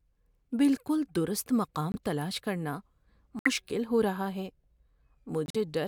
بالکل درست مقام تلاش کرنا مشکل ہو رہا ہے۔ مجھے ڈر